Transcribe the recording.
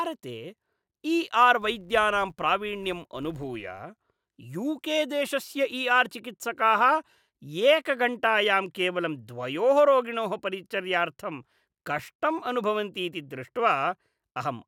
भारते E R वैद्यानां प्रावीण्यम् अनुभूय, यू के देशस्य ई आर् चिकित्सकाः एकघण्टायां केवलं द्वयोः रोगिणोः परिचर्यार्थं कष्टम् अनुभवन्तीति दृष्ट्वा अहम्